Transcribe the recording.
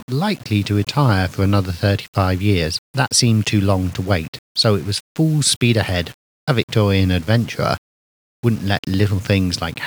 likely to retire for another 35 years. That seemed too long to wait. So it was full speed ahead. A Victorian adventurer wouldn't let little things like